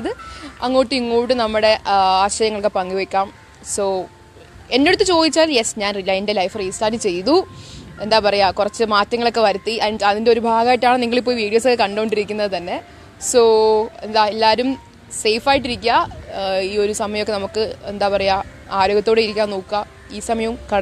അങ്ങോട്ടും ഇങ്ങോട്ടും നമ്മുടെ ആശയങ്ങളൊക്കെ പങ്കുവെക്കാം സോ എൻ്റെ അടുത്ത് ചോദിച്ചാൽ യെസ് ഞാൻ എൻ്റെ ലൈഫ് റീസ്റ്റാർട്ട് ചെയ്തു എന്താ പറയുക കുറച്ച് മാറ്റങ്ങളൊക്കെ വരുത്തി അതിൻ്റെ ഒരു ഭാഗമായിട്ടാണ് നിങ്ങളിപ്പോൾ വീഡിയോസൊക്കെ കണ്ടുകൊണ്ടിരിക്കുന്നത് തന്നെ സോ എന്താ എല്ലാവരും സേഫായിട്ടിരിക്കുക ഈ ഒരു സമയമൊക്കെ നമുക്ക് എന്താ പറയുക ആരോഗ്യത്തോടെ ഇരിക്കാൻ നോക്കുക ഈ സമയവും